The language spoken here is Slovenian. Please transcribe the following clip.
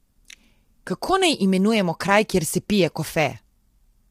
Kako naj imenujemo kraj, kjer se pije kofe?